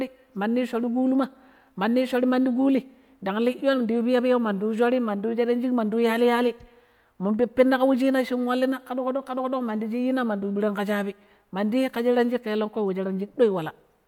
manni shor kulima manni shor mandi kuli ndang liɗɗiyon mandi yu shorii, mandi yu sheran shiƙ, mandi yu yali-yalii, mun peppina ƙa wuchina shin wallina ƙa ɗoƙ-ɗoƙ ƙa ɗoƙ-doƙ mandi chiyyina mandi yu ɓirang ƙa shaabi, mandi yi ƙa sheran shik ƙelenƙu ɗoi wala.